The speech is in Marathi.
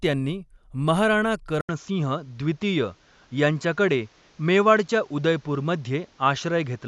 त्यांनी महाराणा करण सिंह द्वितीय यांच्याकडे मेवाडच्या उदयपूर मध्ये आश्रय घेतला.